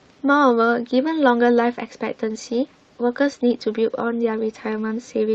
moreover given longer life expectancy workers need to build on their retirement